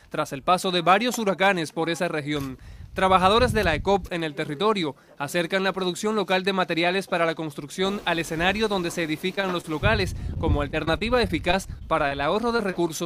tras el paso de varios huracanes por esa región. Trabajadores de la ECOP en el territorio acercan la producción local de materiales para la construcción al escenario donde se edifican los locales como alternativa eficaz para el ahorro de recursos